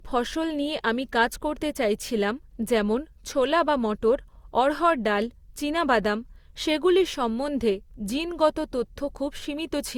ফসল নিয়ে আমি কাজ করতে চাইছিলাম, যেমন, ছোলা বা মটর, অড়হর ডাল, চীনাবাদাম, সেগুলি সম্বন্ধে জিনগত তথ্য খুব সীমিত